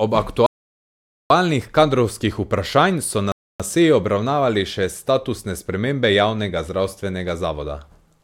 Ob aktualnih kadrovskih vprašanj so na seji obravnavali še statusne spremembe javnega zdravstvenega zavoda.